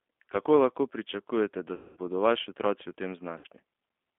Kako lahko pričakujete, da bodo vaši otroci v tem znašli?